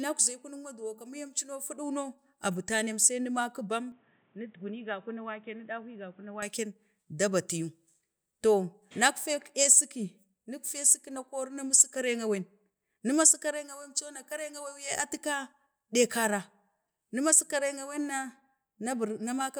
nak zee kunik maduwa miyam cuno hudu no abuta nem see nu maka bam, net guni gaku na wakan, ni ɗehi gakuna wakan da batiyu, to nakfee, siki, nek fee siki na kori na musu karen awaing, nu masu karen awain co na kareng awai yee, atu ɓe ɗe kara, nu masu keren awain na, na bari na ma